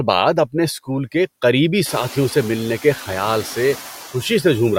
بعد اپنے اسکول کے قریبی ساتھیوں سے ملنے کے خیال سے خوشی سے جھوم